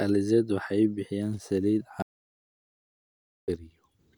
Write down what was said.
alizeti waxay bixiyaan saliid kariyo.